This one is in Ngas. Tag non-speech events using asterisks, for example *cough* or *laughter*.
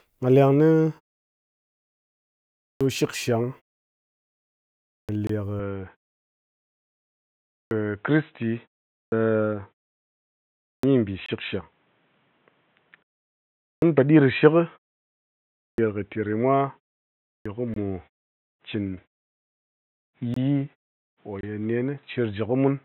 *noise* nga leng gyi shikshang le kɨ-kɨ kristi ɓe-gyi bi shikshang. Mun po ɗir kɨ shik kɨ ner kɨ ter gyi mwa pi kɨ mu chin yii ko ye nen cir ji kɨ mun